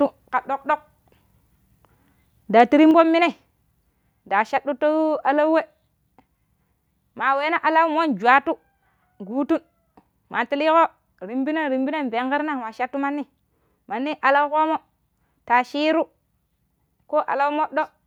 ka dok dok nɗatu rimbon minai ndashatu alauwe ma waina alaumo njwaatu, ngutun mat hillo nrimbina nrimbina nperkrna nwa shattu manni, mami alau koomo ta shiru, ko alau moɗɗo